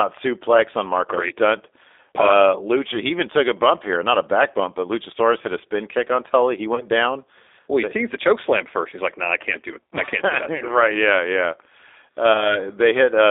suplex on Marko great. Stunt uh, Lucha, he even took a bump here, not a back bump, but Luchasaurus hit a spin kick on Tully. He went down. Well, he teased the choke slam first. He's like, "Nah, I can't do it. I can't do that." right? Yeah, yeah. Uh, they hit uh,